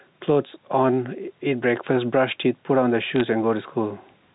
clothes on eat breakfast brush teeth put on the shoes and go to school